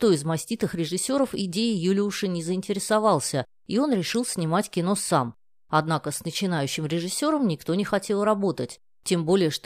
из маститых режиссеров идеей Юлиуши не заинтересовался, и он решил снимать кино сам, Однако с начинающим режиссером никто не хотел работать, тем более, что